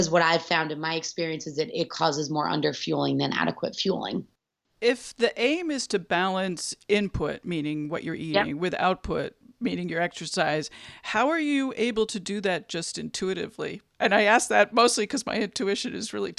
what I've found in my experience is that it causes more underfueling than adequate fueling. If the aim is to balance input, meaning what you're eating, yep. with output, meaning your exercise, how are you able to do that just intuitively? And I ask that mostly because my intuition is really